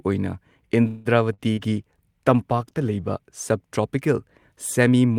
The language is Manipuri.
ꯏꯟꯗ꯭ꯔꯋꯇꯤꯒꯤ ꯇꯝꯄꯥꯛꯇ ꯂꯩꯕ ꯁꯕ ꯇ꯭ꯔꯣꯄꯤꯀꯦꯜ, ꯁꯦꯃꯤ